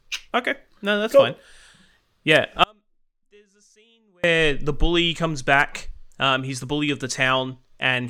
Okay. No, that's cool. fine. Yeah. where the bully comes back. Um. He's the bully of the town, and